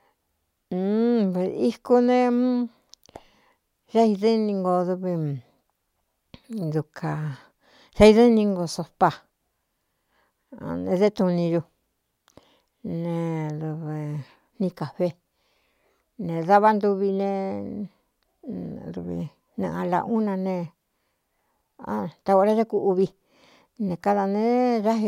N víku ne á idɨ́ɨ nnodv duka aidɨ́ɨn ningo sofpa nedé tuu ni ñú ne dv ni cāfe ne daꞌváꞌa ntuvi nevne alā ú na neta óꞌra á kuuvi ne da neevkáda